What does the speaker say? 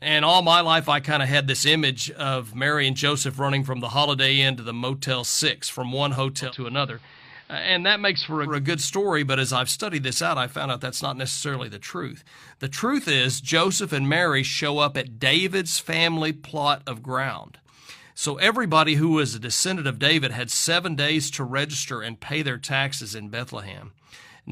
And all my life, I kind of had this image of Mary and Joseph running from the Holiday Inn to the Motel 6, from one hotel to another. And that makes for a good story, but as I've studied this out, I found out that's not necessarily the truth. The truth is, Joseph and Mary show up at David's family plot of ground. So everybody who was a descendant of David had seven days to register and pay their taxes in Bethlehem.